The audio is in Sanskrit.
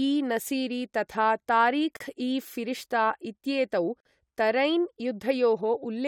इ नसीरी तथा तारिख् इ ऴिरिष्ता इत्येतौ तरैन् युद्धयोः